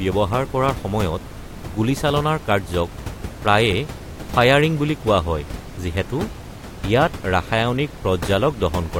ব্যৱহাৰ কৰাৰ সময়ত, গুলীচালনাৰ কাৰ্য্যক প্ৰায়ে ফায়াৰিং বুলি কোৱা হয় যিহেতু ইয়াত ৰাসায়নিক প্ৰজ্বালক দহন